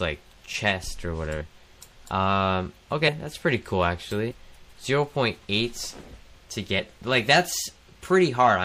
like chest or whatever. Um, okay, that's pretty cool actually. 0.8 to get. Like, that's pretty hard.